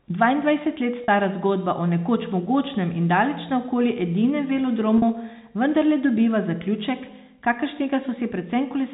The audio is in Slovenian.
Dvaindvajset let stara zgodba o nekoč mogočnem in daleč naokoli edinem velodromu vendarle dobiva zaključek, kakršnega so si predvsem